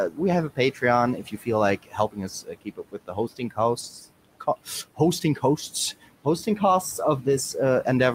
we have a Patreon if you feel like helping us uh, keep up with the hosting costs, co- hosting costs, hosting costs of this uh, endeavor,